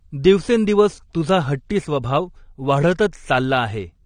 दिवसेंदिवस तुझा हट्टी स्वभाव वाढतच चालला आहे.